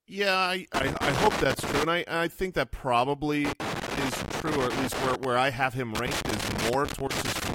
Yeah, I, I, I, hope that's true, and I, I think that probably is true, or at least where, where I have him ranked is more towards his